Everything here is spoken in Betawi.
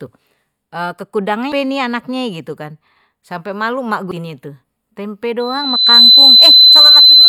tuh ke kudanya apa ini anaknya gitu kan sampai malu emak gue nyebutin itu tempe doang sama kangkung eh calon laki gue